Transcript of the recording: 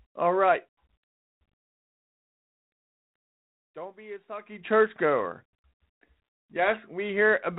All right. Don't be a sucky churchgoer. Yes, we hear